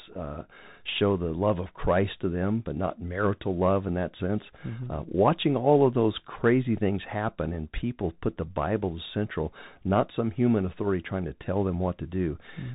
uh, show the love of christ to them but not marital love in that sense mm-hmm. uh, watching all of those crazy things happen and people put the bible as central not some human authority trying to tell them what to do mm-hmm.